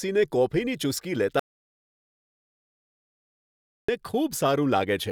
બેસીને કોફીની ચૂસકી લેતાં મને ખૂબ સારું લાગે